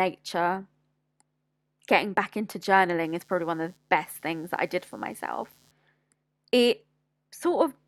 nature. Getting back into journaling is probably one of the best things that I did for myself. It sort of